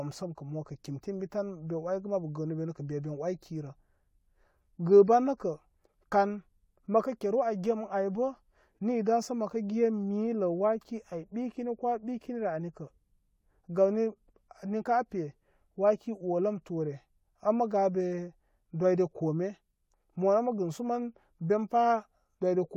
gomsəm kə' mo kə' kimti ən bi tan be wai gə mabu gəə nuu' benu kə' be ben wai ki rə. Gɨban nə kə' kan mə kə keru aa gem ə ai bə nii dan sə mə kə gyə milə waaki ai ɓikini ko aa ɓikini rə, ani kə gawni niŋkə' aa pe waaki etəm toore ən mə gabe dwide kome, mo nə' mə gɨnsu mən ben pa dwide